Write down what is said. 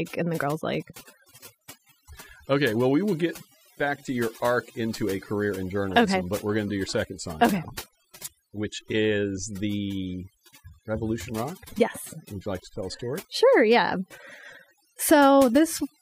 and the girls like. Okay, well, we will get back to your arc into a career in journalism, okay. but we're going to do your second song. Okay. Now which is the Revolution Rock. Yes. Would you like to tell a story? Sure, yeah. So this